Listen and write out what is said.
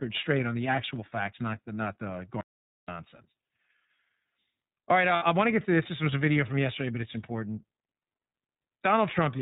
straight on the actual facts, not the not the garbage nonsense. All right, I, I want to get to this. This was a video from yesterday, but it's important. Donald Trump